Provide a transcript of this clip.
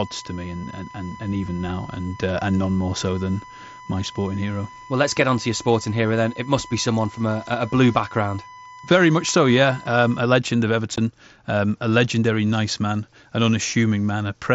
gods to me, and, and, and even now, and uh, and none more so than my sporting hero. Well, let's get on to your sporting hero then. It must be someone from a, a blue background. Very much so, yeah. Um, a legend of Everton, um, a legendary nice man, an unassuming man, a